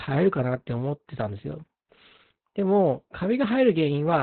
生えるかなって思ってたんですよ。でも、カビが生える原因は、